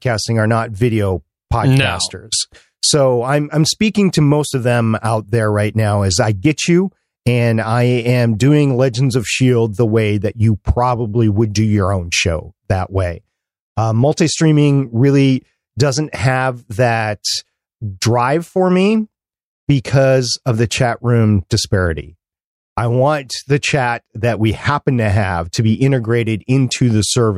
podcasting are not video podcasters. No. So I'm I'm speaking to most of them out there right now as I get you and I am doing Legends of S.H.I.E.L.D. the way that you probably would do your own show that way. Uh, Multi streaming really doesn't have that drive for me because of the chat room disparity. I want the chat that we happen to have to be integrated into the service